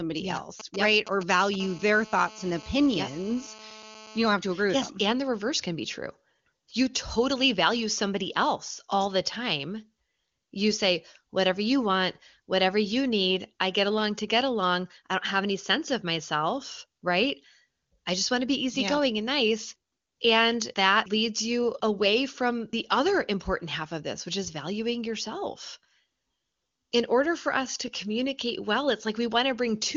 somebody yeah. else, yep. right? Or value their thoughts and opinions. Yep you don't have to agree with yes, them. Yes, and the reverse can be true. You totally value somebody else all the time. You say, whatever you want, whatever you need, I get along to get along. I don't have any sense of myself, right? I just want to be easygoing yeah. and nice. And that leads you away from the other important half of this, which is valuing yourself in order for us to communicate well, it's like we want to bring